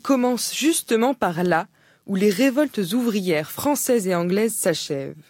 commence justement par là où les révoltes ouvrières françaises et anglaises s'achèvent,